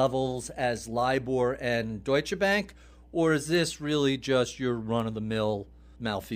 levels as LIBOR and Deutsche Bank or is this really just your run of the mill